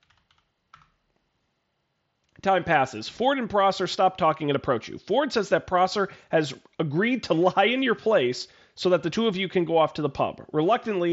Time passes. Ford and Prosser stop talking and approach you. Ford says that Prosser has agreed to lie in your place so that the two of you can go off to the pub. Reluctantly,